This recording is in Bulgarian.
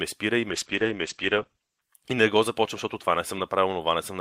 спира и ме спира и ме спира и не го започвам, защото това не съм направил, това не съм